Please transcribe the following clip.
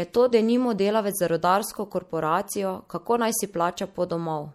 je to denimo delavec za rudarsko korporacijo, kako naj si plača pot domov?